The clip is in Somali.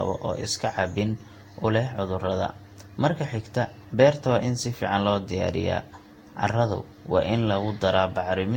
qaba oo iska caabin u leh cudurrada. Marka xigta, beerta waa in si fiican loo diyaariyaa. Carradu waa in lagu daro bacriminta